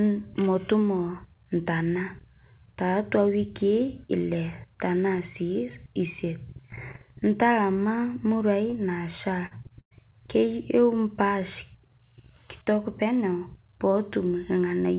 motumoo ntanaa taatua wikii ilee tanaa sii isiet ntalama muruai nashal keyeu mpaash kitok peneu pootum lganayo